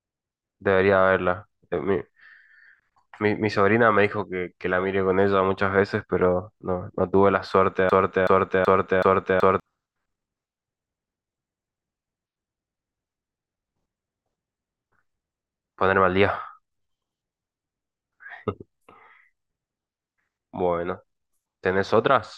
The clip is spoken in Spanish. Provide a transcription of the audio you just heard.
debería haberla. Eh, Mi, mi- mi sobrina me dijo que, que la mire con ella muchas veces, pero no, no tuve la suerte de Ponerme al día. Bueno, ¿tenés otras?